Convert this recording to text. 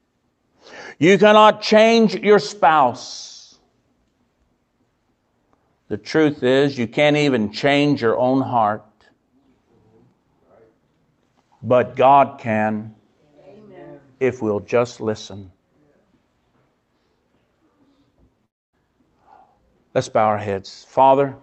You cannot change your spouse. The truth is, you can't even change your own heart. But God can if we'll just listen. Let's bow our heads. Father,